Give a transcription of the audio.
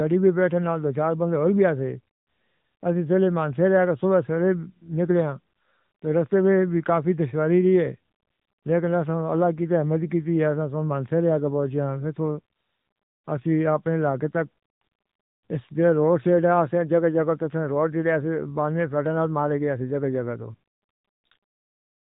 گاڑی پے بیٹھے نال دو چار بندے اور بھی آسے۔ اَسّی چلے مانسے لے آکے صبح سویرے نکلے ہیں۔ راستے میں بھی کافی دشواری ہوئی ہے۔ لیکن اَسّی اللہ کی تو حمدی کی تھی، اَسّی مانسے لے آکے پہنچے ہیں۔ پھر تو اَسّی اپنے علاقے تک اِس ڈیئر روڈ سائڈ اَسّی جگہ، جگہ تے سن-روڈ جِس طرح سے بعد میں فٹا نال مارے گئے تھے جگہ، جگہ تو۔